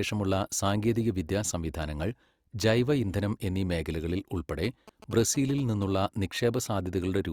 ശേഷമുള്ള സാങ്കേതികവിദ്യാ സംവിധാനങ്ങൾ , ജൈവ ഇന്ധനം എന്നീ മേഖലകളിൽ ഉൾപ്പെടെ ബ്രസീലിൽ നിന്നുള്ള നിക്ഷേപ സാധ്യതകളുടെ